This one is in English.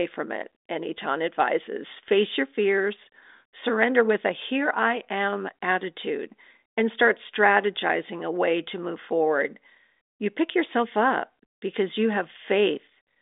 from it. Enitan advises face your fears, surrender with a here I am attitude, and start strategizing a way to move forward. You pick yourself up because you have faith